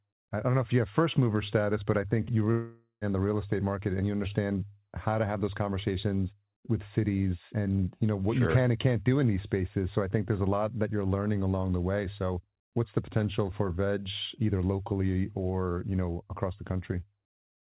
I don't know if you have first mover status, but I think you really the real estate market and you understand how to have those conversations with cities and you know what sure. you can and can't do in these spaces. So I think there's a lot that you're learning along the way. So what's the potential for Vegg either locally or you know across the country?